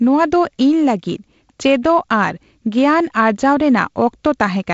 ᱱᱚᱣᱟ ᱫᱚ ᱤᱧ ᱞᱟᱹᱜᱤᱫ ᱪᱮᱫᱚᱜ ᱟᱨ ᱜᱮᱭᱟᱱ ᱟᱨᱡᱟᱣ ᱨᱮᱱᱟᱜ ᱚᱠᱛᱚ ᱛᱟᱦᱮ